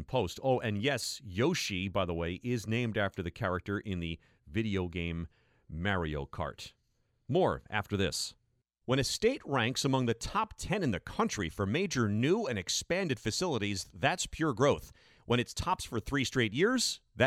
Post. Oh, and yes, Yoshi, by the way, is named after the character in the video game Mario Kart. More after this. When a state ranks among the top 10 in the country for major new and expanded facilities, that's pure growth. When it's tops for three straight years,